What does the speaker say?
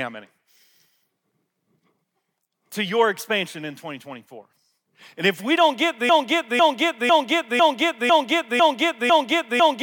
how many. To your expansion in 2024. And if we don't get these,